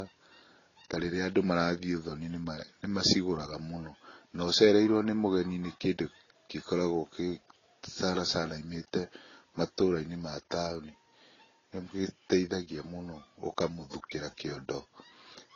ta rĩrĩa andũ marathiĩ ũthoni nĩ macigũraga mũno. Na ũcereirwo nĩ mũgeni nĩ kĩndũ gĩkoragwo kĩ sala sala oimĩte matũra-inĩ ma taũni. Nĩ gĩteithagia mũno ũkamũthukĩra kĩondo,